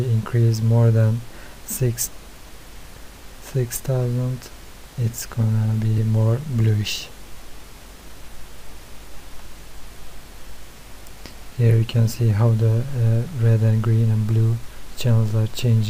increase more than 6 6000 it's gonna be more bluish here you can see how the uh, red and green and blue channels are changing